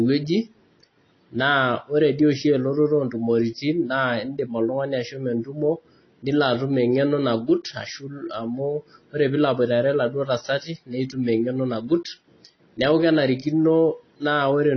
wueji. naa ore dii oshi elototo oo ntumoritin naa idim oltungani ashomo entumo, nilo atum eng'eno nagut. amu ore pee ilo aboitare iladuoo tasati naa itum engeno nagut. neekh kenarikino, naa ore